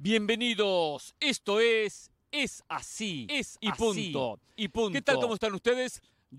Bienvenidos, esto es Es así y punto. ¿Qué tal? ¿Cómo están ustedes?